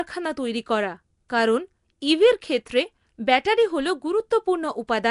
কারখানা তৈরী করা কারণ ইভির ক্ষেত্রে ব্যাটারি হল গুরুত্বপূর্ণ উপাদান